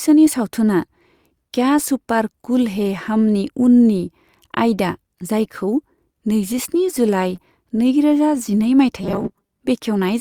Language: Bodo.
सावथुना "क्या सुपार कूल है हम"नि उननि आइदा, जायखौ नैजिस्नि जुलाइ नैरोजा जिनै माइथायाव बेखेवनाय